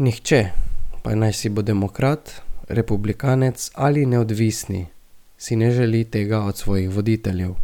Nihče, pa naj si bo demokrat, republikanec ali neodvisni, si ne želi tega od svojih voditeljev.